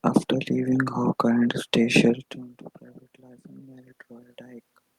After leaving Hawkwind, Stacia returned to private life and married Roy Dyke.